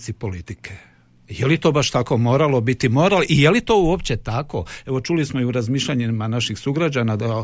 politike. Je li to baš tako moralo biti moral i je li to uopće tako? Evo čuli smo i u razmišljanjima naših sugrađana da